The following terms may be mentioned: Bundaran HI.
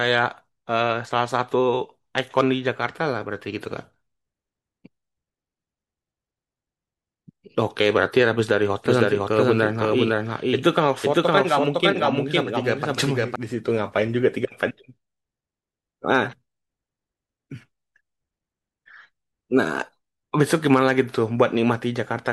kayak eh, salah satu ikon di Jakarta lah berarti gitu kan? Oke, berarti habis dari hotel nanti ke Bundaran HI. Itu kalau foto kan nggak mungkin, nggak mungkin sampai tiga empat jam ya di situ ngapain juga tiga empat jam. Nah, nah, besok gimana lagi tuh buat nikmati Jakarta